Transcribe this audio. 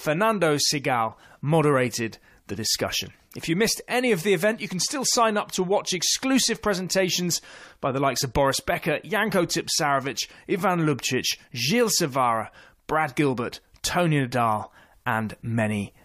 Fernando Segal, moderated the discussion. If you missed any of the event, you can still sign up to watch exclusive presentations by the likes of Boris Becker, Janko Tipsarevic, Ivan Ljubicic, Gilles Cervara, Brad Gilbert, Toni Nadal, and many